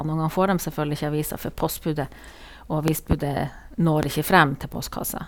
Og noen ganger så får dem selvfølgelig ikke avisa for postbudet og avisbudet når ikke frem til postkassa.